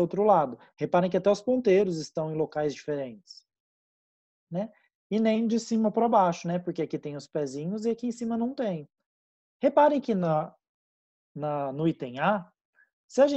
outro lado. Reparem que até os ponteiros estão em locais diferentes. Né? E nem de cima para baixo, né? porque aqui tem os pezinhos e aqui em cima não tem. Reparem que na, na, no item A, se a